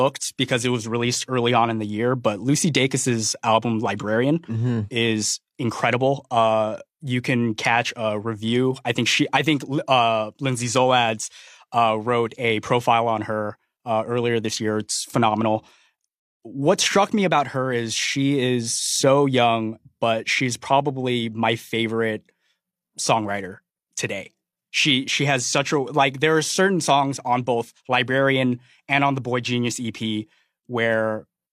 because it was released early on in the year. But Lucy Dacus's album Librarian mm-hmm. is incredible. Uh, you can catch a review. I think she. I think uh, Lindsay Zoladz uh, wrote a profile on her uh, earlier this year. It's phenomenal. What struck me about her is she is so young, but she's probably my favorite songwriter today she she has such a like there are certain songs on both librarian and on the boy genius ep where